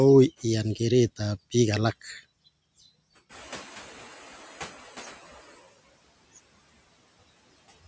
ui iyan keret ap pik alak